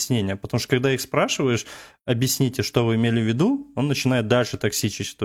объяснения. Потому что когда их спрашиваешь, объясните, что вы имели в виду, он начинает дальше токсичить. То